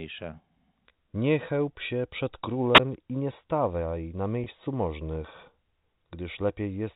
Nie chełp się przed królem i nie stawaj na miejscu możnych, gdyż lepiej jest,